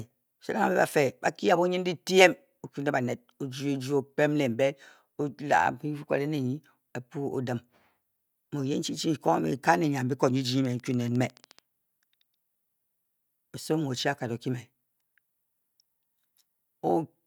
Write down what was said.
siring bafe ambe ba kye bunyin dyitiem, o-kwu ne baned o-juo ejwo o-pem ne mbe mbi bi kware ne nyi o-bwu o-dim. mme oyen chi n-kan enyianbiko mbi jyi mbyi mme n-kyu nyin nen mmee oso mu o-chu akad o-kye me o o